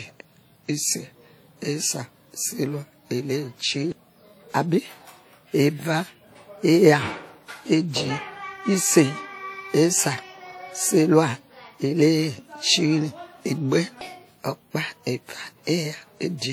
ise, esa, serva, ere, chiri abi, eva, era, edge, ise, ese, serva, ere, chiri, igbe, okpa, eva, ere, edge